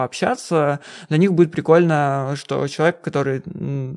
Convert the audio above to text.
пообщаться, для них будет прикольно, что человек, который